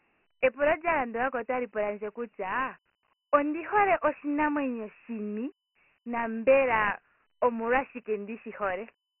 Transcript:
epulo lya landulako otali pulandje kutya. ondi hole oshinamwenyo shini. na mbela omolwashike ndishi hole. Andiya